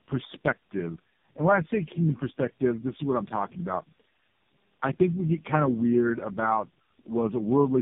perspective. And when I say kingdom perspective, this is what I'm talking about. I think we get kind of weird about was it worldly